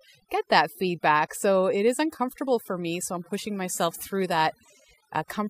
get that feedback. So it is uncomfortable for me. So I'm pushing myself through that uh, comfort